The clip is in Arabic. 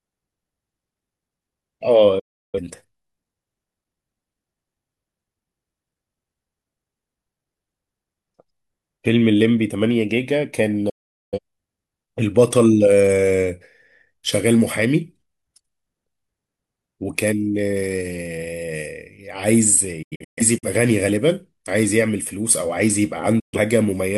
اه انت فيلم الليمبي 8 جيجا كان البطل آه، شغال محامي وكان آه، عايز يعني عايز يبقى غني غالبا عايز يعمل فلوس او عايز يبقى عنده حاجة مميزة